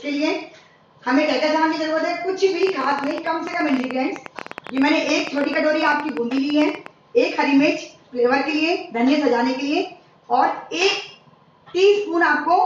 लिए हमें क्या क्या सामान की जरूरत है कुछ भी खास नहीं कम से कम इंग्रीडियंट्स ये मैंने एक छोटी कटोरी आपकी बूंदी ली है एक हरी मिर्च फ्लेवर के लिए धनिया सजाने के लिए और एक स्पून आपको